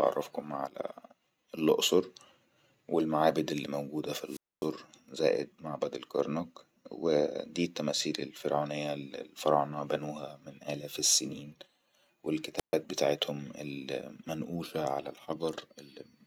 اعرفكم على اللئصور والمعابد اللي موجودة في اللئصور زائد معبد الكارنوك وديه تمثيل الفرعنية اللي الفرعنة بنوها من آلاف السنين والكتابات بتاعتهم المنأوشة على الحجر اللي